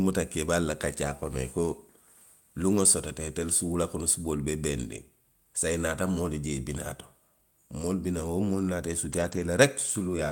muta keebaalu la kaccaa kono, i ko: luŋ doo sotota, itelu wuloo kono suboolu bee be benndiŋ. saayiŋŋ i naata moolu je i bi naa to, moolu be, wo moolu naata, i sutuyaata i la reki, suluu ye a